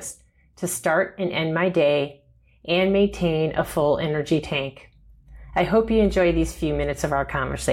to start and end my day and maintain a full energy tank. I hope you enjoy these few minutes of our conversation.